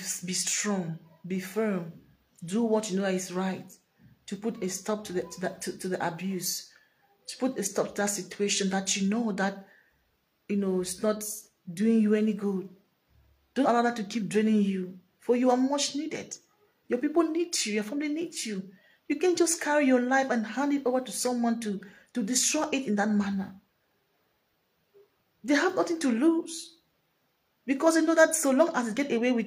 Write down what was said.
be strong, be firm, do what you know is right to put a stop to the, to, that, to, to the abuse, to put a stop to that situation that you know that, you know, it's not doing you any good. Don't allow that to keep draining you, for you are much needed. Your people need you. Your family needs you. You can't just carry your life and hand it over to someone to, to destroy it in that manner. They have nothing to lose. Because they know that so long as they get away